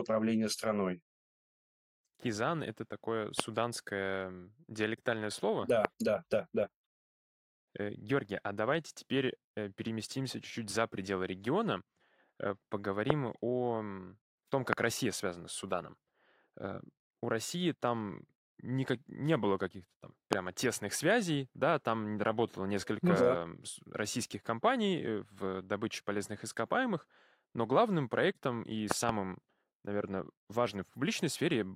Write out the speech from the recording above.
управления страной. Кизан — это такое суданское диалектальное слово? Да, да, да, да. Э, Георгий, а давайте теперь э, переместимся чуть-чуть за пределы региона, поговорим о том, как Россия связана с Суданом. Э, у России там никак, не было каких-то там прямо тесных связей, да, там работало несколько ну, да. российских компаний э, в добыче полезных ископаемых, но главным проектом и самым, наверное, важным в публичной сфере